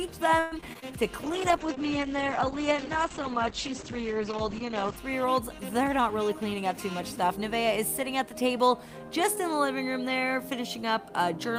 teach them to clean up with me in there. Aaliyah, not so much. She's three years old. You know, three year olds, they're not really cleaning up too much stuff. Nevaeh is sitting at the table just in the living room there, finishing up a journal